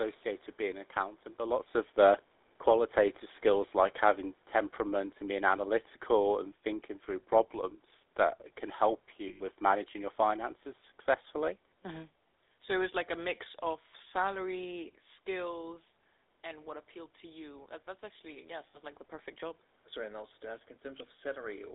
associated with being an accountant but lots of the qualitative skills like having temperament and being analytical and thinking through problems that can help you with managing your finances successfully. Mm-hmm. So it was like a mix of salary, skills, and what appealed to you. That's, that's actually, yeah, sounds like the perfect job. Sorry, and also to ask in terms of salary,